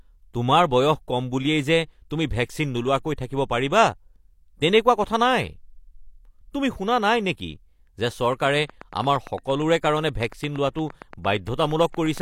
তোমাৰ বয়স কম বুলিয়েই যে তুমি ভেকচিন নোলোৱাকৈ থাকিব পাৰিবা তেনেকুৱা কথা নাই। তুমি শুনা নাই নেকি যে চৰকাৰে আমাৰ সকলোৰে কাৰণে ভেকচিন লোৱাটো বাধ্যতামূলক কৰিছে?